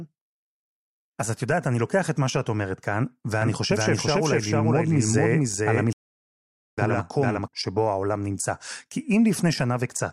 אז את יודעת, אני לוקח את מה שאת אומרת כאן, ואני חושב שאפשר אולי ללמוד מזה על המלחמה ועל המקום שבו העולם נמצא. כי אם לפני שנה וקצת,